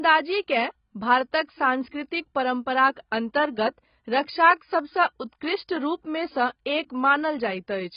तीरन्दाजीकेँ, भारतक साँस्कृतिक परम्पराक अन्तर्गत रक्षाक, सबसँ उत्कृष्ट रूपमे सँ, एक मानल जाइत अछि।